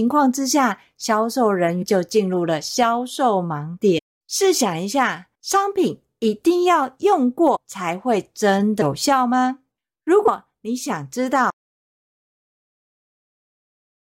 况之下，销售人就进入了销售盲点。试想一下，商品一定要用过才会真的有效吗？如果你想知道